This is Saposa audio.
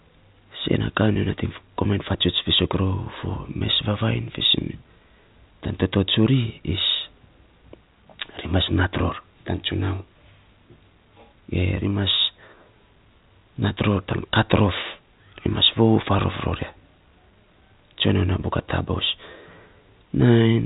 Sen na ka, nyo nating komainy fatsuts fiisok rou fo mes vaviny fiisen mee tan toto tsuri ri mas nat ror tan tsunaun ge ri mas nat ror tan kat rof ri mas vovou faarof ror ya, tsue non na buk a taabos, nainy